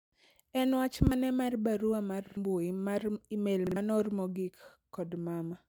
en wach mane mar barua mar mbui mar email manoor mogik kod mama